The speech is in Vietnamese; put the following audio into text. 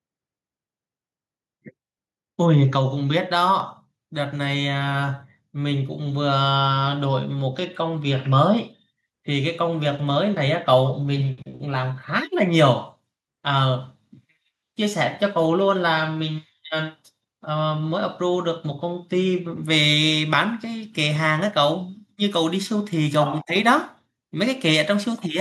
Ôi cậu cũng biết đó Đợt này à, mình cũng vừa đổi một cái công việc mới Thì cái công việc mới này á, cậu mình cũng làm khá là nhiều Ờ, Chia sẻ cho cậu luôn là mình à, ờ, mới approve được một công ty về bán cái kệ hàng á cậu Như cậu đi siêu thị cậu cũng thấy đó Mấy cái kệ ở trong siêu thị á